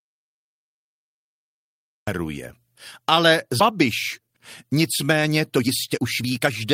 neprosperuje. Ale za Babiš. Nicméně to jistě už ví každé